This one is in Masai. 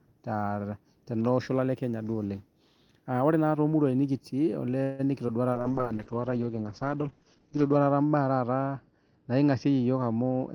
duo oleng. Ore naa too muruai nikitii, olee nikitodua taa yiook mbaa neitu aika kingas aadol, kitoduaa taata imbaa naingasieyie iyook amu,